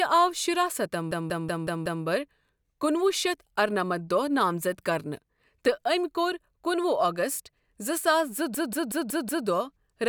آو شُراہ ستمبر کُنہٕ وُہ شتھ ارٕنمتھ دوہ نامزد كرنہٕ تہٕ أمۍ كو٘ر کُنہٕ وُہ اگست زٕ ساس زٕ دوہ